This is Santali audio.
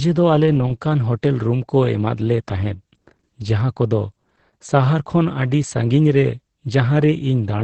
ᱚᱡᱮᱫᱚ ᱟᱞᱮ ᱱᱚᱝᱠᱟᱱ ᱦᱳᱴᱮᱞ ᱨᱩᱢ ᱠᱚ ᱮᱢᱟᱫᱞᱮ ᱛᱟᱦᱮᱸᱫ ᱡᱟᱦᱟᱸ ᱠᱚᱫᱚ ᱥᱟᱦᱟᱨ ᱠᱷᱚᱱ ᱟᱹᱰᱤ ᱥᱟᱺᱜᱤᱧ ᱨᱮ ᱡᱟᱦᱟᱸᱨᱮ ᱤᱧ